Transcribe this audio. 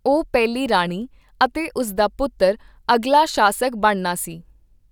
ਉਹ ਪਹਿਲੀ ਰਾਣੀ ਅਤੇ ਉਸ ਦਾ ਪੁੱਤਰ ਅਗਲਾ ਸ਼ਾਸਕ ਬਣਨਾ ਸੀ।